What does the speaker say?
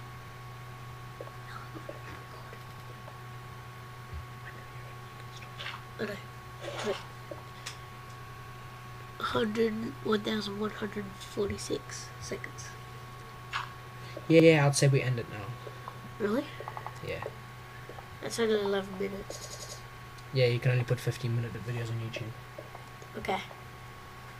Okay. 100, 1,146 seconds. Yeah, I'd say we end it now. Really? Yeah. That's only 11 minutes. Yeah, you can only put 15 minute videos on YouTube. Okay.